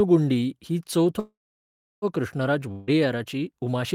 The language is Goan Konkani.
ही चवथो कृष्णराज वोडेयाराची, उमाशेची